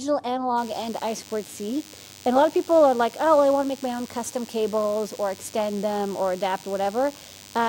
digital analog and I squared C. And a lot of people are like, oh, well, I want to make my own custom cables or extend them or adapt or whatever.